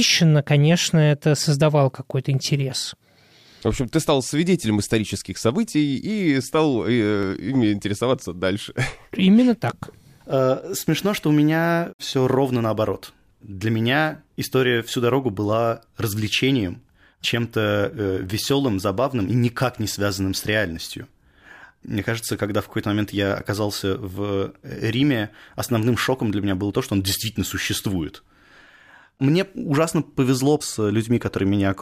насыщенно, конечно, это создавало какой-то интерес. В общем, ты стал свидетелем исторических событий и стал э, ими интересоваться дальше. Именно так. Э, смешно, что у меня все ровно наоборот. Для меня история всю дорогу была развлечением, чем-то э, веселым, забавным и никак не связанным с реальностью. Мне кажется, когда в какой-то момент я оказался в э, Риме, основным шоком для меня было то, что он действительно существует – мне ужасно повезло с людьми, которые меня